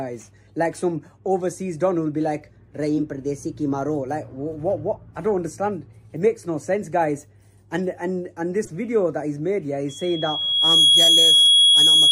guys? Like some overseas don who'll be like, Rahim Pardesi ki maro. Like, what, what, what? I don't understand. It makes no sense, guys. And, and, and this video that he's made, yeah, he's saying that I'm jealous and I'm a